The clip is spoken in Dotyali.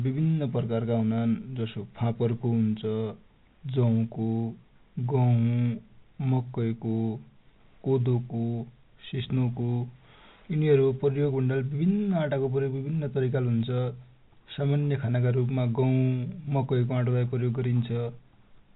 बिभिन्न प्रकार का हुन्छन । जसो फापर को हुन्छ ,गहु को, जौ को, मकै को, कोदो को, सिस्नो को। यीनिहरु को प्रयोग भन्डा ले बिभिन्न आटा हरु को प्रयोग बिभिन्न तरिका ले हुन्छ । सामान्य खाना का रुप माइ गौ ,मकै को आटो लाइ प्रयोग गरिन्छ।